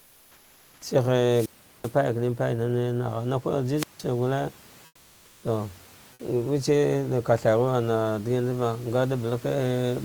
shihe bayakana ba e nana gha nak u eli jijah shir ulle to ngutse kathrawe an diginekva ngade palake